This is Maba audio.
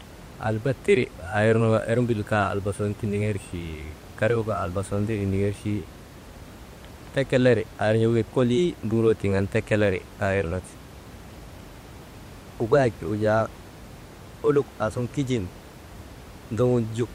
alba tiri aa irnu ermbil gu kaa alba sun tindiŋerchi, karik gu kaa alba sun ti windiŋerchi, tekeleri aa irnu jaa wekit kolii tunduŋuroo tiŋ aandaka tekeleri aa irnu ti, hugaayek aa ir gu jaa kuluk aa suŋun juk